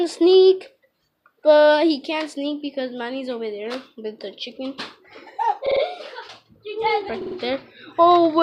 to sneak. But he can't sneak because Manny's over there with the chicken. right there. Oh,